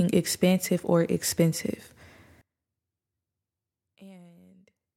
expansive or expensive? And